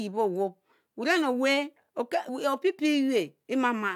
ifiyepbόwόρ, Wurén owéh oke, opipie Eyuere Imand